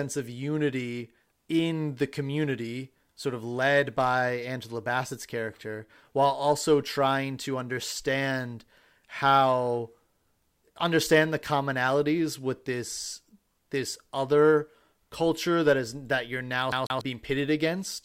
sense of unity in the community, sort of led by Angela Bassett's character, while also trying to understand how understand the commonalities with this this other culture that is that you're now being pitted against